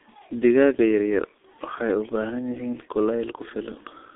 Digaaga yaryar waxay u baahan yihiin kuleyl ku filan.